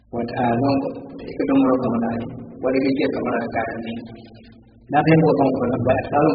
kaatu a ye a loŋ ko i ka domoroo kama naŋ a ye, waraŋ i ka jio kama naŋ a ye ka a miŋ, niŋ a ye a tara i buka wo kama fanaŋ bari a se a loŋ